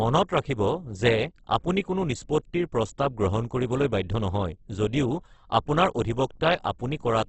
মনত ৰাখিব যে আপুনি কোনো নিষ্পত্তিৰ প্ৰস্তাৱ ল’বলৈ বাধ্য নহয়, যদিও আপোনাৰ অধিবক্তাই আপুনি ল’ব